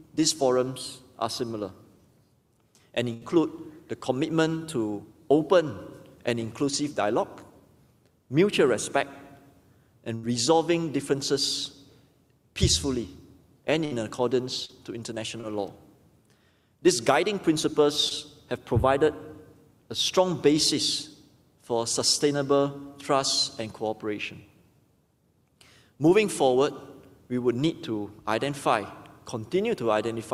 these forums are similar and include the commitment to open and inclusive dialogue, mutual respect, and resolving differences peacefully and in accordance to international law. These guiding principles have provided a strong basis for sustainable trust and cooperation. Moving forward, we would need to identify, continue to identify